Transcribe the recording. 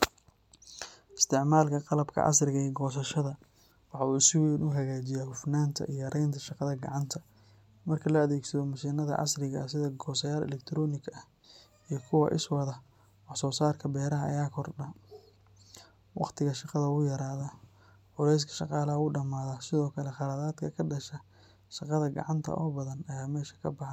Isticmaalka qalabka casriga ah ee goosashada waxa uu si weyn u hagaajiyaa hufnaanta iyo yareynta shaqada gacanta. Marka la adeegsado mashiinada casriga ah sida goosayaal elektaroonig ah iyo kuwa iswada, wax-soosaarka beeraha ayaa kordha, waqtiga shaqada wuu yaraadaa, culayska shaqaalaha wuu dhamaaadaa, sidoo kale khaladaadka ka dhasha shaqada gacanta oo badan ayaa meesha ka baxa.